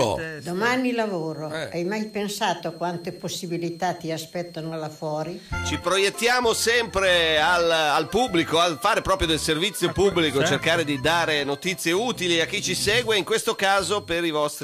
Domani lavoro. Eh. Hai mai pensato quante possibilità ti aspettano là fuori? Ci proiettiamo sempre al, al pubblico, al fare proprio del servizio pubblico, certo. cercare di dare notizie utili a chi ci segue. In questo caso, per i vostri